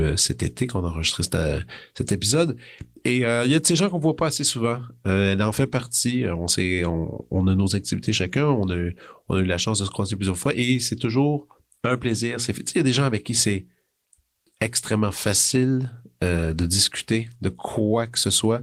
euh, cet été qu'on a enregistré cet euh, épisode. Et euh, il y a de ces gens qu'on voit pas assez souvent. elle en fait partie. On, on, a nos activités chacun. On a, eu la chance de se croiser plusieurs fois. Et c'est toujours un plaisir. il y a des gens avec qui c'est extrêmement facile de discuter de quoi que ce soit.